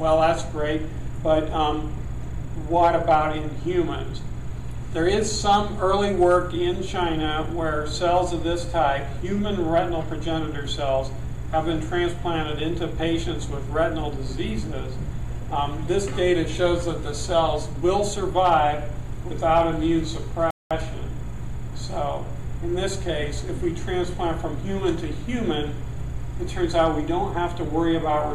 well, that's great, but um, what about in humans? There is some early work in China where cells of this type, human retinal progenitor cells, have been transplanted into patients with retinal diseases. Um, this data shows that the cells will survive without immune suppression. So in this case, if we transplant from human to human, it turns out we don't have to worry about